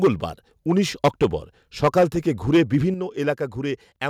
মঙ্গলবার, উনিশ অক্টোবর, সকাল থেকে ঘুরে বিভিন্ন এলাকা ঘুরে